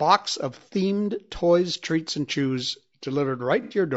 box of themed toys, treats, and chews delivered right your